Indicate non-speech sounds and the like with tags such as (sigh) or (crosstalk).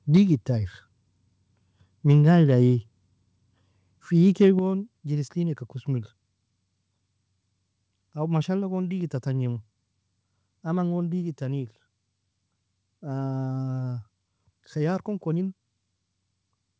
digidta aiyr, menga aylie aye? Fiekaygon jerslin eaka kusmir, aw mashala gon digidta tagnimu, aman gon digita nier, (hesitation) khiyar kon kognil jondow ke.